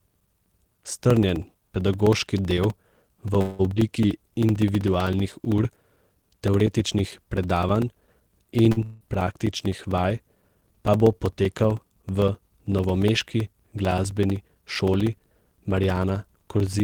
Strnjen pedagoški del v obliki individualnih ur, teoretičnih predavanj in praktičnih vaj pa bo potekal v novomeški Glasbeni šoli Marjana Kozine.